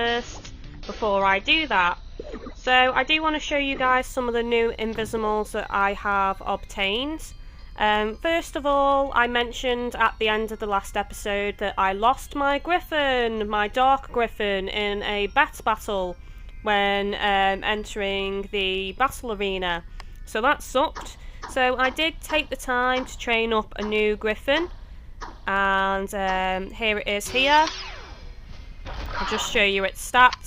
first before I do that. So I do want to show you guys some of the new Invizimals that I have obtained. Um, first of all, I mentioned at the end of the last episode that I lost my griffin, my dark griffin, in a bat battle when um, entering the battle arena. So that sucked. So I did take the time to train up a new griffin. And um, here it is here. I'll just show you its stats.